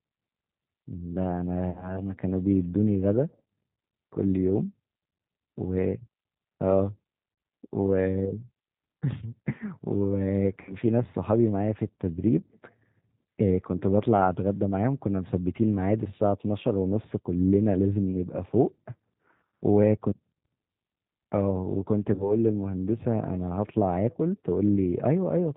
ده انا انا كانوا بيدوني غدا كل يوم و اه و... وكان في ناس صحابي معايا في التدريب إيه كنت بطلع اتغدى معاهم كنا مثبتين ميعاد الساعة 12 ونص كلنا لازم نبقى فوق وكنت اه وكنت بقول للمهندسة انا هطلع اكل تقول لي ايوه ايوه